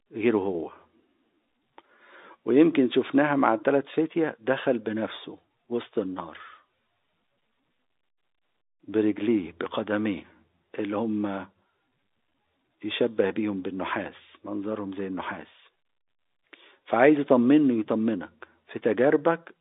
غيره هو ويمكن شفناها مع الثلاث فتية دخل بنفسه وسط النار برجليه بقدميه اللي هم يشبه بيهم بالنحاس منظرهم زي النحاس فعايز يطمنه يطمنك في تجاربك